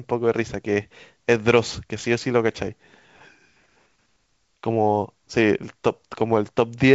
un poco de risa, que es Dross, que sí o sí lo cachai. como, sí, el top, como el top